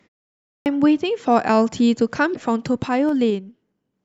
am waiting for Altie to come from Toa Payoh Lane